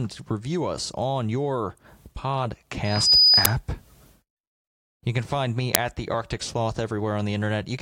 review us on your podcast app. You can find me at the Arctic Sloth everywhere on the internet. You